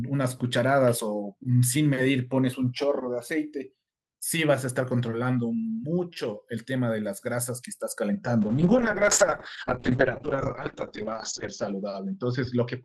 unas cucharadas o mm, sin medir pones un chorro de aceite, sí vas a estar controlando mucho el tema de las grasas que estás calentando. Ninguna grasa a temperaturas altas te va a ser saludable. Entonces, lo que